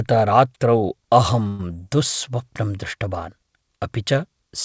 गतरात्रौ अहं दुःस्वप्नं दृष्टवान्, अपि च